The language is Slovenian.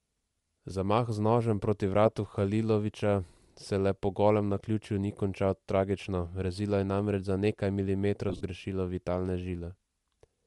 Zamah z nožem proti vratu Halilovića se le po golem naključju ni končal tragično, rezilo je namreč za nekaj milimetrov zgrešilo vitalne žile.